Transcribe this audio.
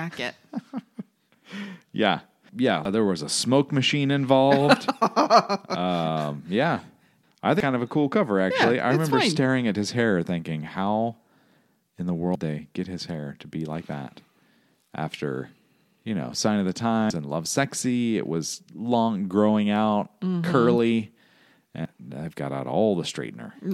jacket? yeah. Yeah. There was a smoke machine involved. um, yeah. I think kind of a cool cover, actually. Yeah, I remember fine. staring at his hair thinking, how in the world did they get his hair to be like that after you know sign of the times and Lovesexy it was long growing out mm-hmm. curly and I've got out all the straightener.